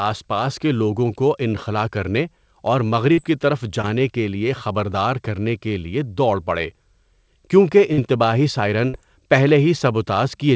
آس پاس کے لوگوں کو انخلاء کرنے اور مغرب کی طرف جانے کے لیے خبردار کرنے کے لیے دوڑ پڑے، کیونکہ انتباہی سائرن پہلے ہی سبوتاژ کیے